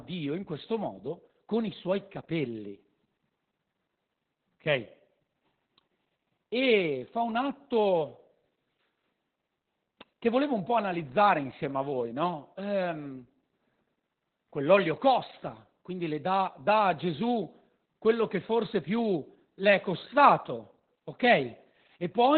Dio in questo modo con i suoi capelli. Ok? E fa un atto che volevo un po' analizzare insieme a voi, no? Eh, quell'olio costa, quindi le dà, dà a Gesù quello che forse più le è costato, ok? E